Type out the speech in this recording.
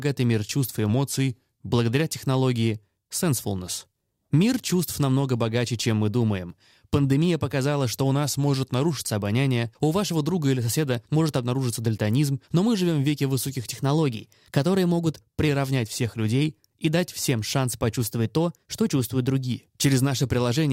богатый мир чувств и эмоций благодаря технологии Sensefulness. Мир чувств намного богаче, чем мы думаем. Пандемия показала, что у нас может нарушиться обоняние, у вашего друга или соседа может обнаружиться дальтонизм, но мы живем в веке высоких технологий, которые могут приравнять всех людей и дать всем шанс почувствовать то, что чувствуют другие. Через наше приложение